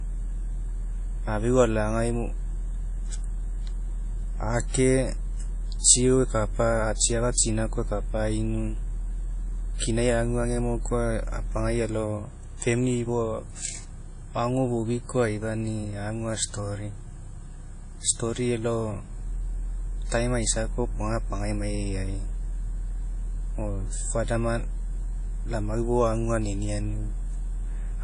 afeu alagai age tsi ao ekapa atsiafa tsina ao lai ainu kinai agu agemo koa apagai alao famili fou agu foui koa aifani'i agu a'story a'story elao time aisa kopoga apagai amai e'ai mo father man lau amau fou agau aniniani